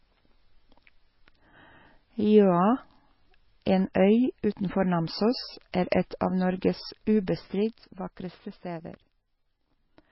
Jøa, en øy utenfor Namsos, er et av Norges ubestridt vakreste steder.